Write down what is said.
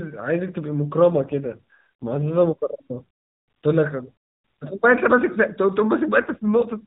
عايزك تبقي مكرمه كده معززه مكرمه تقول لك تقوم بقى انت ماسك في... تقوم تقوم ماسك بقى انت في النقطه